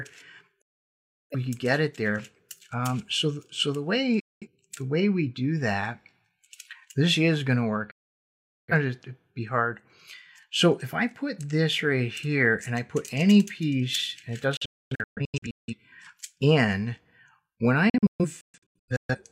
we could get it there. Um, so, so the way the way we do that this is going to work it'd be hard. So if I put this right here and I put any piece, and it doesn't matter, any bead in, when I move the